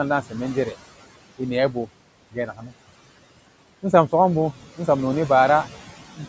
lam seman jere ɛ nebu gen nagan be semen in sam sogombu in sam noni, baara in